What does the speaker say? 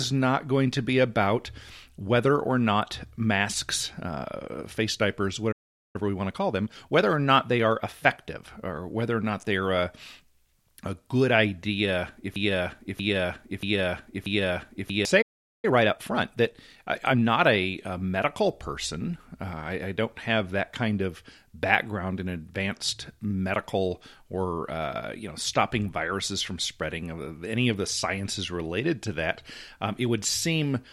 is not going to be about whether or not masks, uh, face diapers, whatever we want to call them, whether or not they are effective or whether or not they're a, a good idea if say right up front that I, am not a, a, medical person. Uh, I, I, don't have that kind of background in advanced medical or uh, you know stopping viruses from spreading any of the sciences related to that. Um, it would seem